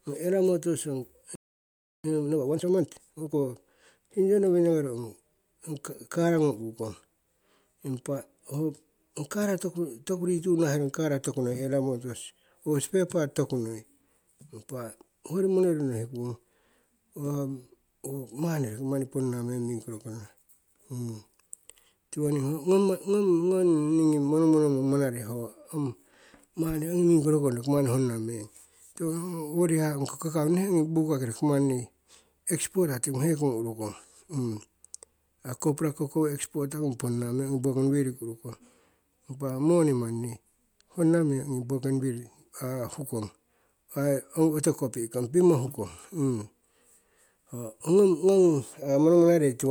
Ong ela motors nawa' once a month o'ko hinyo nowinna kori ong kara ngung uhukong impa ong kara toku rituyu nahaherong ong kara tokunoi ela motors ki or spare part tokunoi, impa hoyori monoiro nohikung owo mani roki mani ponna meng mingkoro kono. Ngom ningi monomonomo manare ho moni roki manni honnna mingkoro kono, kakau ne ongi buka ki exporter tingu hekongu urukong, cocoa, copra exporter ngung ponna meng ongi bougainville ki urukong impa ho moni mani honna meng ongi bougainville hukong, ai owotiwo kopiikong, pimo hukong. Ngong monamonarei